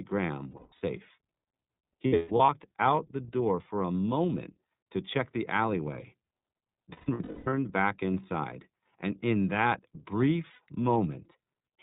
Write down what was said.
Graham was safe. He had walked out the door for a moment to check the alleyway, then returned back inside, and in that brief moment,